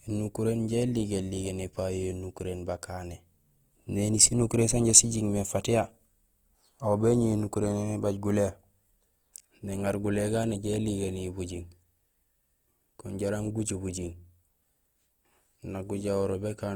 Ēnukuréén inja ligéén ligéén épalool énukuréén bakané néni sinukuréén sanja sijing mé fatiya aw béñoow énukuréén yo nébaj gulé néŋaar gulé gagu néjoow éligéliil buling bun jaraam guju bujing nak ujahoor békaan